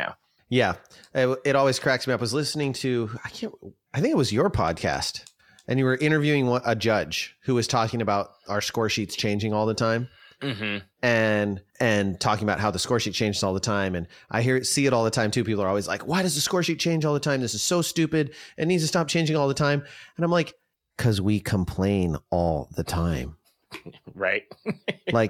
now. Yeah. It, it always cracks me up. I was listening to, I can't, I think it was your podcast, and you were interviewing a judge who was talking about our score sheets changing all the time. Mm-hmm. and and talking about how the score sheet changes all the time and i hear see it all the time too people are always like why does the score sheet change all the time this is so stupid it needs to stop changing all the time and i'm like because we complain all the time right? like,